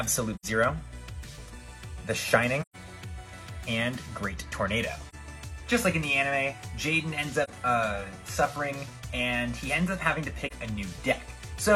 Absolute Zero, The Shining, and Great Tornado. Just like in the anime, Jaden ends up uh, suffering and he ends up having to pick a new deck. So